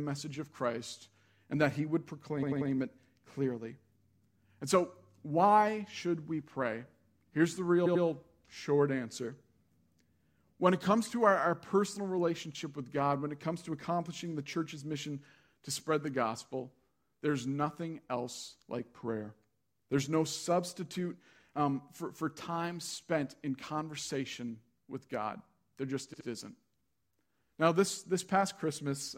message of Christ and that he would proclaim it clearly. And so, why should we pray? Here's the real short answer. When it comes to our, our personal relationship with God, when it comes to accomplishing the church's mission to spread the gospel, there's nothing else like prayer. There's no substitute um, for, for time spent in conversation with God. There just isn't. Now, this, this past Christmas,